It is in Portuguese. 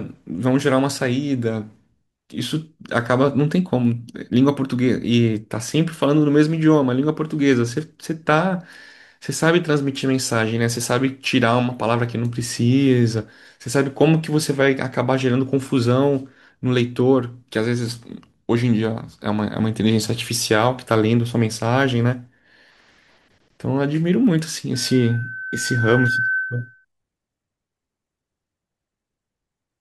vão gerar uma saída. Isso acaba, não tem como. Língua portuguesa, e tá sempre falando no mesmo idioma, língua portuguesa. Você, você tá você sabe transmitir mensagem, né? Você sabe tirar uma palavra que não precisa. Você sabe como que você vai acabar gerando confusão no leitor, que às vezes hoje em dia é uma, é uma inteligência artificial que está lendo a sua mensagem, né? Então eu admiro muito assim esse esse ramo. esse-